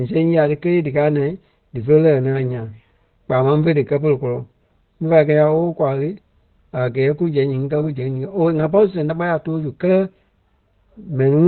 Mii sɛŋ nyíi ŋí ti kélee díkaa naa dífe lɛɣɛ ní a ńyãa. Kpaa máŋ fé dí kɛ́ pere kɔlɔŋ. Ḿve pâi kɛɛ ya ooo kwa lí a gɛɛ kú zɛŋ nyíŋi kɛ kú zɛŋ nyíŋi kɛ owei ŋa pɔri sɛŋ ta pa ya tóo zu. Kɛlɛ mɛni